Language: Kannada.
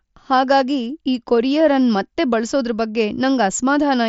ಹಾಗಾಗಿ ಈ ಕೊರಿಯರ್ ಅನ್ ಮತ್ತೆ ಬಳಸೋದ್ರ ಬಗ್ಗೆ ನಂಗ್ ಅಸ್ಮಾಧಾನ